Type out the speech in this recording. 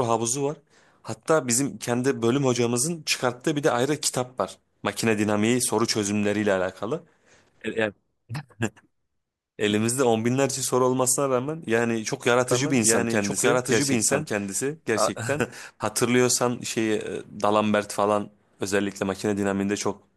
havuzu var. Hatta bizim kendi bölüm hocamızın çıkarttığı bir de ayrı kitap var. Makine dinamiği soru çözümleriyle alakalı. E- e- Elimizde on binlerce soru olmasına rağmen yani çok yaratıcı bir insan kendisi gerçekten. A- Hatırlıyorsan şeyi e, D'Alembert falan özellikle makine dinamiğinde çok